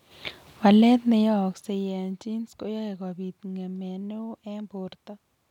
Walet neyooksei eng' genes koyae kobit ng'emet neoo eng' borto